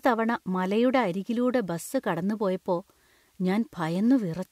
പലതവണ മലയുടെ അരികിലൂടെ ബസ് കടന്നുപോയപ്പോ ഞാൻ ഭയന്നുവിറച്ചു.